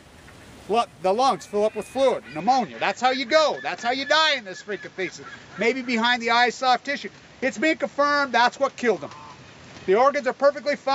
Look, the lungs fill up with fluid, pneumonia. That's how you go. That's how you die in this freaking thesis. Maybe behind the eye soft tissue. It's being confirmed that's what killed them. The organs are perfectly fine.